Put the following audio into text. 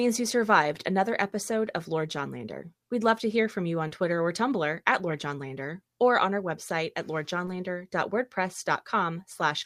means you survived another episode of Lord John Lander. We'd love to hear from you on Twitter or Tumblr at Lord John Lander or on our website at lordjohnlander.wordpress.com slash